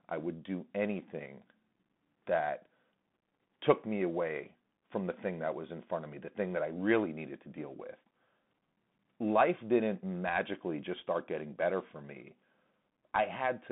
I would do anything that took me away from the thing that was in front of me, the thing that I really needed to deal with. Life didn't magically just start getting better for me I had to